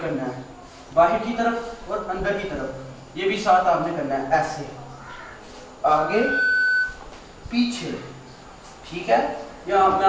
करना है बाहर की तरफ और अंदर की तरफ ये भी साथ आपने करना है ऐसे आगे पीछे ठीक है यहाँ मैं